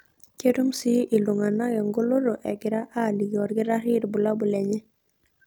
Ketum sii iltung'ana engoloto egira aaliki olkitarri ilbulabul lenye.